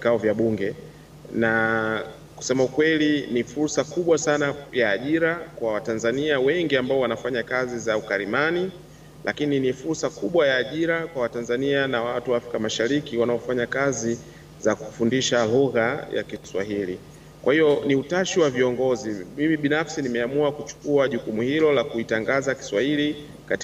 vikao vya Bunge na kusema ukweli ni fursa kubwa sana ya ajira kwa Watanzania wengi ambao wanafanya kazi za ukarimani lakini ni fursa kubwa ya ajira kwa Watanzania na watu wa Afrika Mashariki wanaofanya kazi za kufundisha lugha ya Kiswahili. Kwa hiyo ni utashi wa viongozi. Mimi binafsi nimeamua kuchukua jukumu hilo la kuitangaza Kiswahili katika